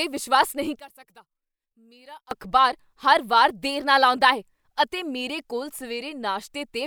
'ਤੇ ਵਿਸ਼ਵਾਸ ਨਹੀਂ ਕਰ ਸਕਦਾ! ਮੇਰਾ ਅਖ਼ਬਾਰ ਹਰ ਵਾਰ ਦੇਰ ਨਾਲ ਆਉਂਦਾ ਹੈ, ਅਤੇ ਮੇਰੇ ਕੋਲ ਸਵੇਰੇ ਨਾਸ਼ਤੇ ਤੇ